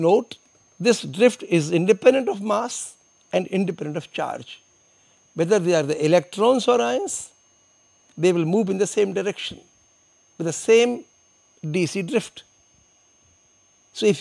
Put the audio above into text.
note this drift is independent of mass and independent of charge. Whether they are the electrons or ions, they will move in the same direction with the same DC drift. So if